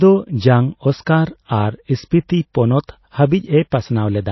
ᱫᱚ ᱡᱟᱝᱚᱥᱠᱚᱨ ᱟᱨ ᱥᱯᱤᱛᱤ ᱯᱚᱱᱚᱛ ᱦᱟᱹᱵᱤᱡ ᱮ ᱯᱟᱥᱱᱟᱣ ᱞᱮᱫᱟᱭ